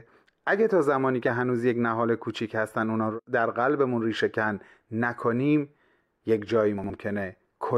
اگه تا زمانی که هنوز یک نهال کوچیک هستن اونا رو در قلبمون کن، نکنیم یک جایی ممکنه